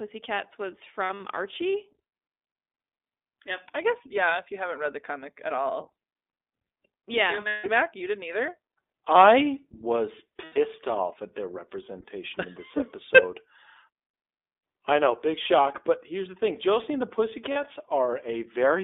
Pussycats was from Archie. Yep. I guess yeah, if you haven't read the comic at all. Yeah. you Mac? You didn't either? I was pissed off at their representation in this episode. I know, big shock. But here's the thing Josie and the Pussycats are a very